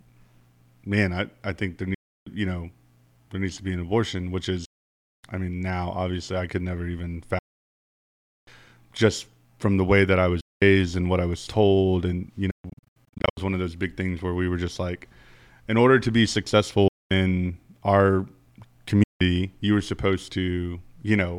man, I, I think there needs you know, there needs to be an abortion, which is I mean, now obviously I could never even fathom just from the way that I was raised and what I was told, and you know, that was one of those big things where we were just like, in order to be successful in our community, you were supposed to, you know,